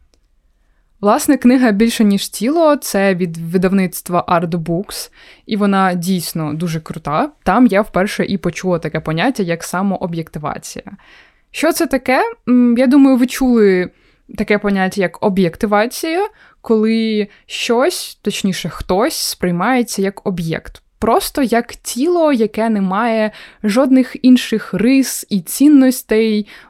Власне, книга більше ніж тіло це від видавництва Artbooks, і вона дійсно дуже крута. Там я вперше і почула таке поняття, як самооб'єктивація. Що це таке? Я думаю, ви чули таке поняття, як об'єктивація, коли щось, точніше, хтось сприймається як об'єкт. Просто як тіло, яке не має жодних інших рис і цінностей,